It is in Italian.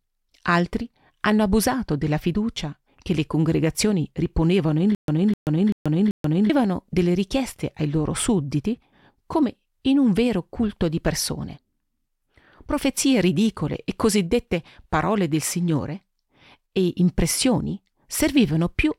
Altri hanno abusato della fiducia che le congregazioni riponevano in facevano delle richieste ai loro sudditi come in un vero culto di persone. Profezie ridicole e cosiddette parole del Signore e impressioni servivano più